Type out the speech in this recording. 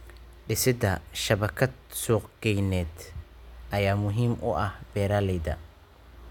Dhisida shabakad suuqgeyneed ayaa muhiim u ah beeralayda.